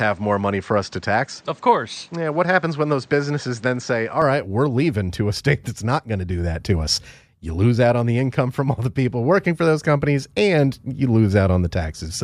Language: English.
have more money for us to tax. Of course. Yeah, what happens when those businesses then say, all right, we're leaving to a state that's not going to do that to us? You lose out on the income from all the people working for those companies, and you lose out on the taxes.